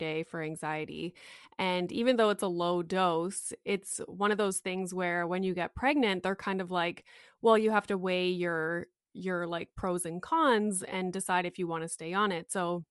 day for anxiety. And even though it's a low dose, it's one of those things where when you get pregnant, they're kind of like, well, you have to weigh your your like pros and cons and decide if you want to stay on it. So